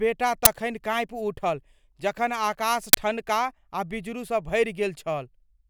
बेटा तखनि काँपि उठल जखन आकाश ठनका आ बिजुरीसँ भरि गेल छल।